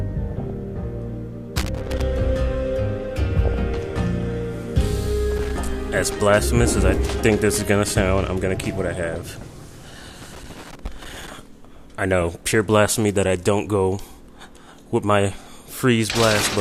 as blasphemous as I think this is gonna sound, I'm gonna keep what I have. I know, pure blasphemy that I don't go with my freeze blast,